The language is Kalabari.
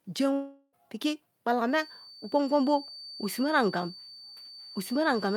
jein piki balame gbon gbon bo osime anga me bo